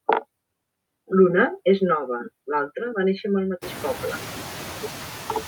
L'una és nova, l'altra va néixer amb el mateix poble.